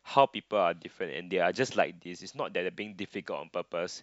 how people are different and they are just like this it's not like they are being difficult on purpose